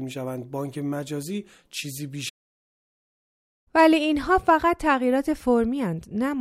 می شوند بانک مجازی چیزی بیش ولی اینها فقط تغییرات فرمی اند نه